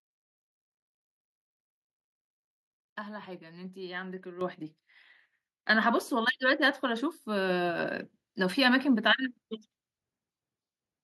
أحلى حاجة إن انت عندك الروح دي أنا هبص والله دلوقتي هدخل أشوف آه، لو في أماكن بتعلم